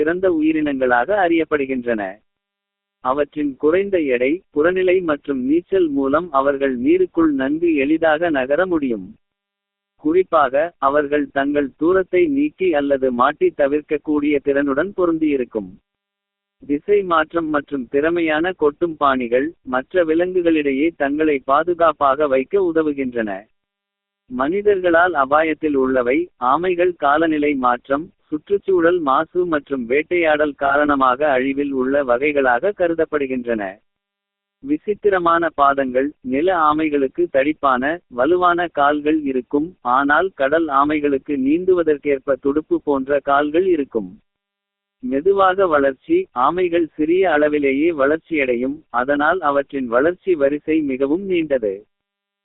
சிறந்த உயிரினங்களாக. அறியப்படுகின்றன அவற்றின் குறைந்த எடை. புறநிலை மற்றும் நீச்சல் மூலம் அவர்கள் நீருக்குள் நன்கு. எளிதாக நகர முடியும் குறிப்பாக அவர்கள் தங்கள். தூரத்தை நீக்கி அல்லது மாட்டி தவிர்க்கக் கூடிய திறனுடன். பொருந்தியிருக்கும் திசை மாற்றம் மற்றும் திறமையான. கொட்டும் பாணிகள் மற்ற விலங்குகளிடையே தங்களை. பாதுகாப்பாக வைக்க உதவுகின்றன.